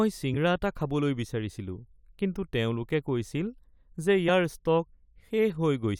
মই ছিংৰা এটা খাবলৈ বিচাৰিছিলো কিন্তু তেওঁলোকে কৈছিল যে ইয়াৰ ষ্টক শেষ হৈ